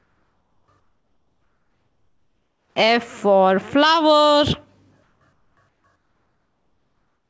F for flower.